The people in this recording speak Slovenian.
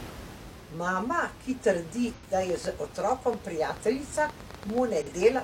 Mama, ki trdi, da je z otrokom prijateljica, mu ne dela